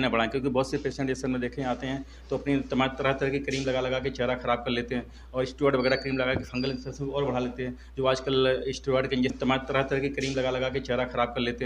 ना बढ़ाएं क्योंकि बहुत से पेशेंट जैसे में देखे आते हैं तो अपनी तमाम तरह तरह की क्रीम लगा लगा के चेहरा ख़राब कर लेते हैं और स्टूअर्ड वगैरह क्रीम लगा के फंगल इन्फेक्शन को और बढ़ा लेते हैं जो आजकल स्टूअर्ड के तमाम तरह तरह की क्रीम लगा लगा के चेहरा ख़राब कर लेते